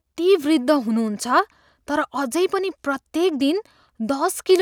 यति वृद्ध हुनुहुन्छ तर अझै पनि प्रत्येक दिन दस